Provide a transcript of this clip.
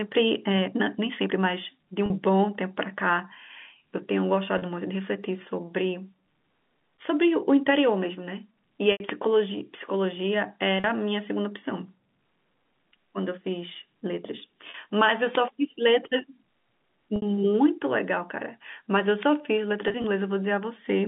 sempre, é, na- nem sempre, mas de um bom tempo pra cá, eu tenho gostado muito de refletir sobre. sobre o interior mesmo, né? E psicologia, psicologia era a minha segunda opção quando eu fiz letras. Mas eu só fiz letras muito legal, cara. Mas eu só fiz letras em inglês, eu vou dizer a você,